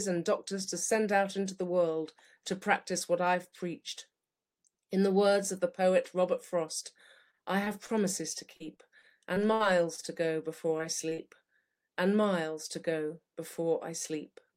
and doctors to send out into the world to practice what I've preached. In the words of the poet Robert Frost, I have promises to keep, and miles to go before I sleep, and miles to go before I sleep.